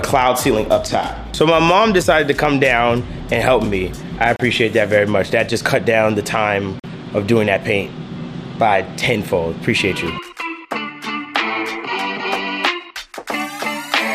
cloud ceiling up top. So my mom decided to come down and help me. I appreciate that very much. That just cut down the time of doing that paint by tenfold. Appreciate you.